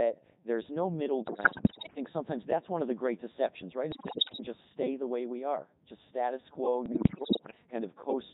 that there's no middle ground. I think sometimes that's one of the great deceptions, right? Is that we can just stay the way we are, just status quo, neutral, kind of coast